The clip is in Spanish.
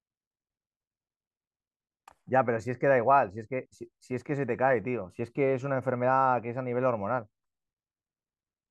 Ya, pero si es que da igual, si es que, si, si es que se te cae, tío, si es que es una enfermedad que es a nivel hormonal.